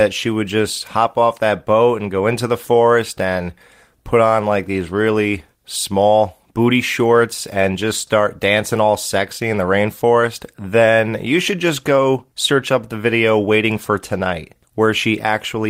that she would just hop off that boat and go into the forest and put on like these really small booty shorts and just start dancing all sexy in the rainforest, then you should just go search up the video Waiting for Tonight, where she actually